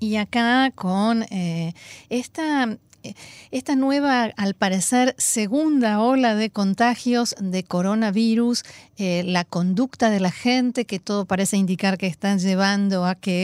Y acá con eh, esta eh, esta nueva, al parecer, segunda ola de contagios de coronavirus, eh, la conducta de la gente, que todo parece indicar que están llevando a que